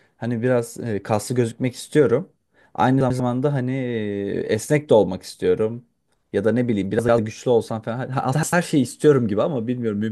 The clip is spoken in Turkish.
hani biraz e, kaslı gözükmek istiyorum. Aynı zamanda hani e, esnek de olmak istiyorum. Ya da ne bileyim biraz da güçlü olsam falan. Ha- Aslında her şeyi istiyorum gibi ama bilmiyorum